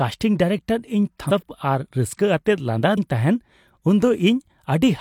casting director ᱤᱧ thumbs up ᱟᱨ ᱨᱟᱹᱥᱠᱟᱹ ᱟᱛᱮᱭ ᱞᱟᱸᱫᱟ ᱟᱫᱤᱧ ᱛᱟᱦᱮᱸᱫ ᱩᱱ ᱫᱚ ᱤᱧ ᱟᱹᱰᱤ